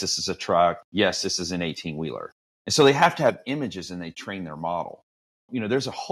this is a truck. Yes, this is an eighteen wheeler. And so they have to have images, and they train their model you know, there's a